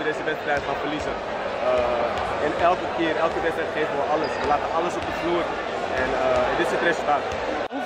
we deze wedstrijd gaan verliezen. Eh, en elke keer, elke wedstrijd geven we alles. We laten alles op de vloer. En uh, eh, dit is het resultaat.